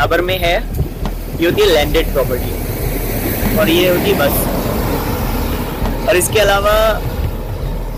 बराबर में है ये होती है लैंडेड प्रॉपर्टी और ये होती है बस और इसके अलावा